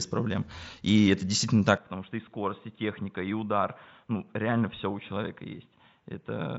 проблем. И это действительно так, потому что и скорость, и техника, и удар, ну, реально все у человека есть. Это